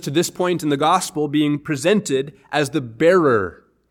to this point in the gospel being presented as the bearer